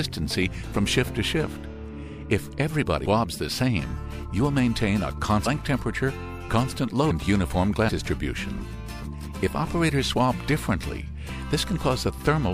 consistency from shift to shift. If everybody swabs the same, you'll maintain a constant blank temperature, constant loading, and uniform glass distribution. If operators swab differently, this can cause a thermal